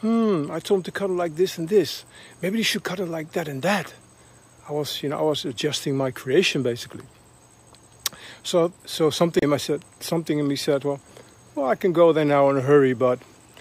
hmm, I told him to cut it like this and this. Maybe he should cut it like that and that. I was, you know, I was adjusting my creation basically. So, so something in my said, something in me said, well, well, I can go there now in a hurry, but